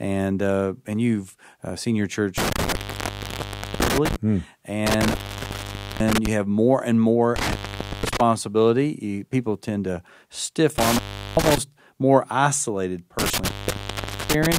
And uh, and you've uh, seen your church mm. and you have more and more responsibility, you, people tend to stiff more isolated